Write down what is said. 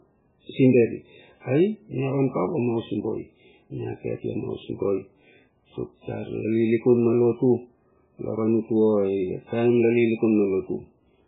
simberi. ai mia wan pa vua ma haus boi, mila ke atia ma haus boi. tuk tar la lilikun ma lotu. Lavan utua, taem la lilikun ma lotu,